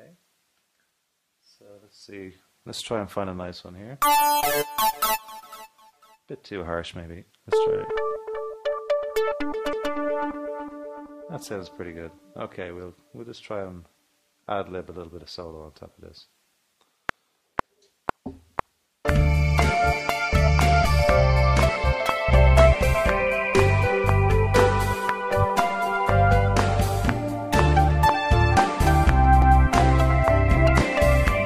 Okay. So let's see. Let's try and find a nice one here. Bit too harsh, maybe. Let's try it. That sounds pretty good. Okay, we'll we'll just try and ad lib a little bit of solo on top of this.